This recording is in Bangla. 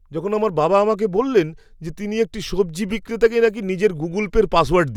যখন আমার বাবা আমাকে বললেন যে তিনি একটি সবজি বিক্রেতাকে নাকি নিজের গুগুল পের পাসওয়ার্ডটা